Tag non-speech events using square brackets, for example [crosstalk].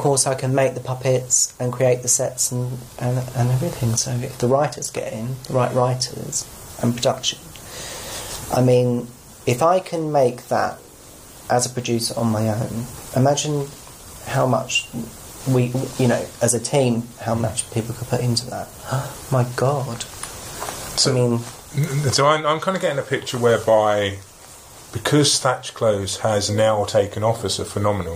course I can make the puppets and create the sets and, and, and everything. So if the writers get in, the right writers and production, I mean, if I can make that as a producer on my own, imagine how much we, you know, as a team, how much people could put into that. [gasps] my God. So, I mean, so I'm, I'm kind of getting a picture whereby because thatch close has now taken off as a phenomenon,